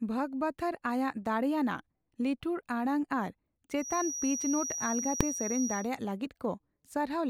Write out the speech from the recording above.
ᱵᱷᱚᱜᱚᱵᱚᱛᱷᱚᱨ ᱟᱭᱟᱜ ᱫᱟᱲᱮᱭᱟᱱᱟᱜ, ᱞᱤᱴᱷᱩᱨ ᱟᱲᱟᱝ ᱟᱨ ᱪᱮᱛᱟᱱᱼᱯᱤᱪ ᱱᱳᱴ ᱟᱞᱜᱟᱛᱮ ᱥᱮᱨᱮᱧ ᱫᱟᱲᱮᱭᱟᱜ ᱞᱟᱹᱜᱤᱫ ᱠᱚ ᱥᱟᱨᱦᱟᱣ